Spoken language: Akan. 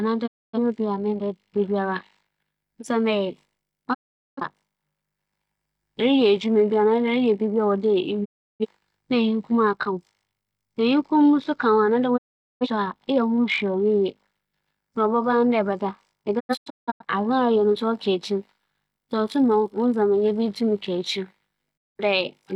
anaaso minndzidzi a, nkyɛ mebɛpɛ dɛ menda mbom osinadɛ sɛ menndzidzi a, mobowu na minnya apͻwmudzen so osiandɛ ͻnam edziban do na minya apͻwmudzen. Afei so, ber a iridzidzi no nna ͻma